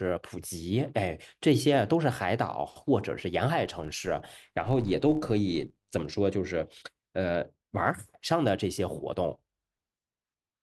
是普吉，哎，这些都是海岛或者是沿海城市，然后也都可以怎么说，就是呃玩儿海上的这些活动。